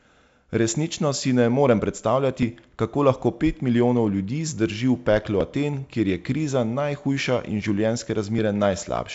Resnično si ne morem predstavljati, kako lahko pet milijonov ljudi zdrži v peklu Aten, kjer je kriza najhujša in življenjske razmere najslabše.